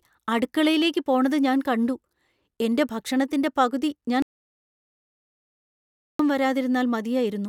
അടുക്കളയിലേക്ക് പോണത് ഞാൻ കണ്ടു. എന്‍റെ ഭക്ഷണത്തിന്‍റെ പകുതി ഞാൻ അസുഖം വരാതിരുന്നാൽ മതിയായിരുന്നു.